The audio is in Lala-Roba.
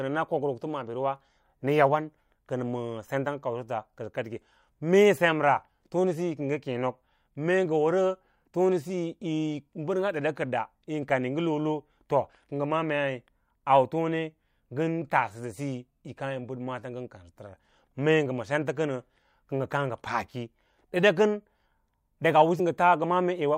kokrokto maabiri nə yawan kənə məə sentan kansə təta kə sə kad keke mee semsa tonesiyi ké yi keẽ rok mee nga wərə tonseiya kí kan nga ɗəda kəɗɗa yo yo lo kə ngə ma’â mei antone ngən taabəsəsiyi yi kaã yí bəɗ mata ngə kansəta ra, mee ngə santa kəna kə ngə kaa ngə paa ku̍ ɗəɗa kən daga usumya mgə tas ngə ma’ā kən